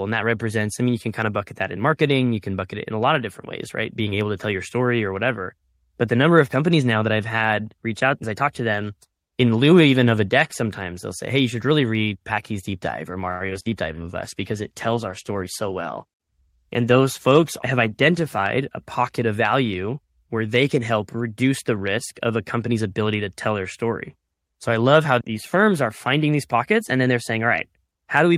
And that represents, I mean, you can kind of bucket that in marketing, you can bucket it in a lot of different ways, right? Being able to tell your story or whatever. But the number of companies now that I've had reach out as I talk to them, in lieu even of a deck, sometimes they'll say, Hey, you should really read Packy's Deep Dive or Mario's Deep Dive of Us because it tells our story so well. And those folks have identified a pocket of value where they can help reduce the risk of a company's ability to tell their story. So I love how these firms are finding these pockets and then they're saying, all right, how do we